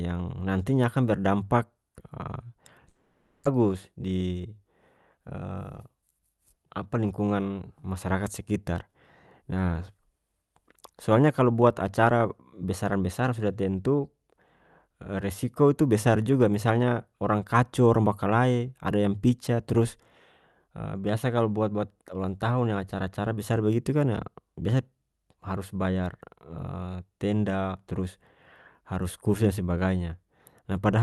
nantinya akan berdampak bagus di apa lingkungan masyarakat sekitar nah soalnya kalu buat acara besaran besaran sudah tentu resiko itu besar juga misalnya orang kaco dong bakalae ada yang picah trus biasa kalu buat buat ulang tahun yang acara acara besar begitu kan yah biasa harus bayar tenda turus harus kursi sebagainya